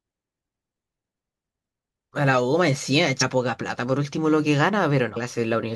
A la U encima, ch, poca plata por último lo que gana, pero no, clases en la